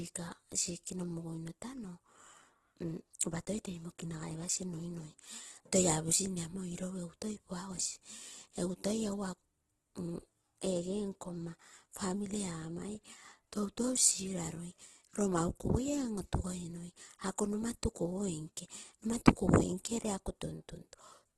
nomaguino tano ropa toi tei moki nagai pasi nuinui, toi aposi nne amo ikou egu toi paagosi. Egu toi egu ege nkomma family amai toutou siralai roo mau kupai ee on ontugo nui, ako nomata kaguinke, namatu kugai nke ue akuu tuntuntuu,